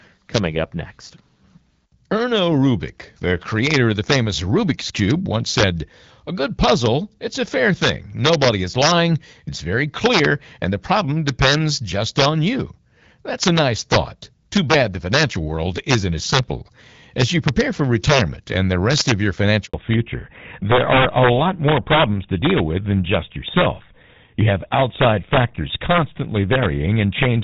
coming up next. Erno Rubik, the creator of the famous Rubik's Cube, once said, A good puzzle, it's a fair thing. Nobody is lying, it's very clear, and the problem depends just on you. That's a nice thought. Too bad the financial world isn't as simple. As you prepare for retirement and the rest of your financial future, there are a lot more problems to deal with than just yourself. You have outside factors constantly varying and changing